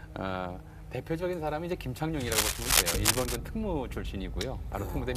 어, 대표적인 사람이 이제 김창룡이라고 보시면 돼요. 일본군 특무 출신이고요. 바로 아, 특무대